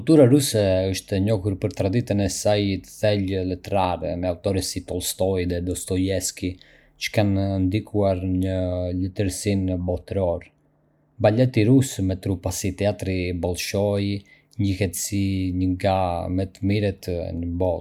Kultura ruse është e njohur për traditën e saj të thellë letrare, me autorë si Tolstoi dhe Dostojevski që kanë ndikuar në letërsinë botërore. Baleti rus, me trupa si Teatri Bolshoi, njihet si një nga më të mirët në botë.